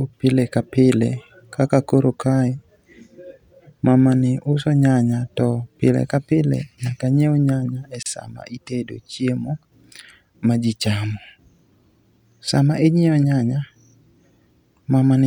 pile ka pile kaka koro kae mamani uso nyanya to pile ka pile nyaka nyiew nyanya e sa ma itedo chiemo ma ji chamo. Sama inyiewo nyanya, mamani